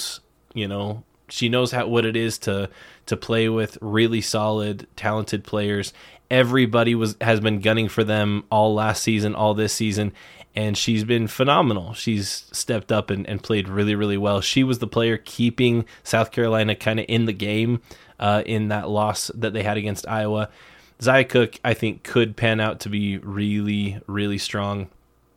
you know, she knows how, what it is to, to play with really solid, talented players. Everybody was, has been gunning for them all last season, all this season and she's been phenomenal. She's stepped up and, and played really, really well. She was the player keeping South Carolina kind of in the game uh, in that loss that they had against Iowa. Zia Cooke, I think, could pan out to be really, really strong.